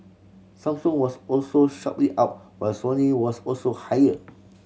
Samsung was also sharply up while Sony was also higher